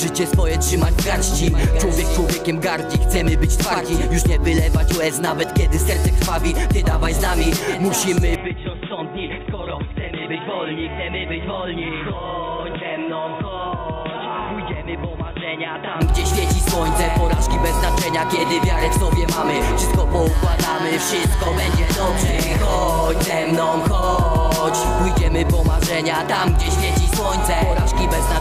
Życie swoje trzymać w garści Człowiek człowiekiem gardzi, chcemy być twardzi Już nie wylewać łez, nawet kiedy serce krwawi Ty dawaj z nami, musimy być rozsądni Skoro chcemy być wolni, chcemy być wolni Chodź ze mną, chodź Pójdziemy po marzenia, tam gdzie świeci słońce Porażki bez znaczenia, kiedy wiarę w sobie mamy Wszystko poukładamy, wszystko będzie dobrze Chodź ze mną, chodź Pójdziemy po marzenia, tam gdzie świeci słońce Porażki bez